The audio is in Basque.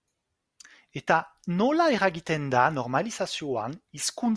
Eta nola eragiten da normalizazioan hizkuntza